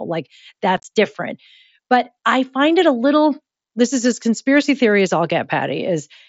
Like that's different. But I find it a little this is as conspiracy theory as I'll get, Patty, is